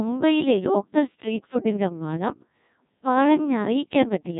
മുംബൈയിലെ local street ഫുഡിന്‍റെ മണം പറഞ്ഞറിയിക്കാൻ പറ്റില്ല